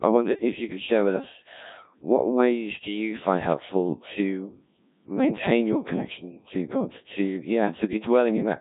I wonder if you could share with us what ways do you find helpful to maintain your connection to God, to, yeah, to be dwelling in that